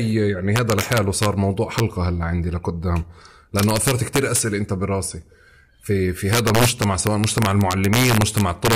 يعني هذا لحاله صار موضوع حلقه هلا عندي لقدام لانه اثرت كتير اسئله انت براسي في في هذا المجتمع سواء مجتمع المعلمين مجتمع الطلبة